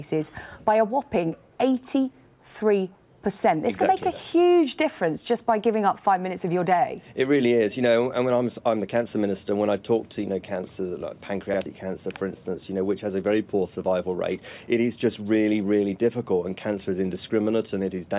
cases by a whopping 83 percent. This exactly make a huge difference just by giving up five minutes of your day. It really is, you know. And when I'm, I'm the cancer minister, when I talk to you know cancers like pancreatic cancer, for instance, you know, which has a very poor survival rate, it is just really, really difficult. And cancer is indiscriminate and it is